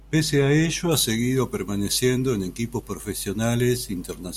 Pese a ello ha seguido permaneciendo en equipos profesionales